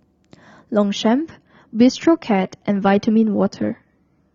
Longchamp Bistro Cat and Vitamin Water